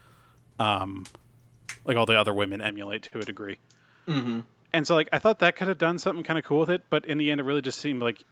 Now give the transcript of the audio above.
Um, like all the other women emulate to a degree. Mm-hmm. And so like I thought that could have done something kind of cool with it, but in the end, it really just seemed like man